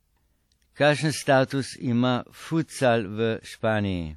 Kakšen status ima futsal v Španiji?